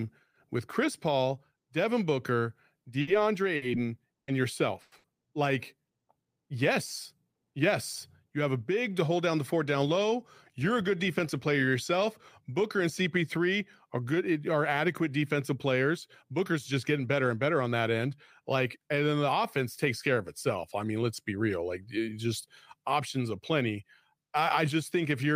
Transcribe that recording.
with Chris Paul, Devin Booker, DeAndre Ayton, and yourself. Like, yes, yes. You have a big to hold down the fort down low. You're a good defensive player yourself. Booker and CP3 are good are adequate defensive players. Booker's just getting better and better on that end. Like and then the offense takes care of itself. I mean, let's be real. Like just options aplenty. I, I just think if you're